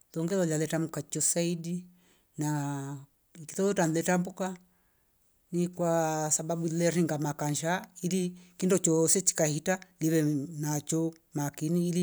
tongele leleta mkacho saidi na ikitowe tanleta mbuka nikwa sababu leringia makansha ili kindo choose chika hita limve mmh nacho makini ili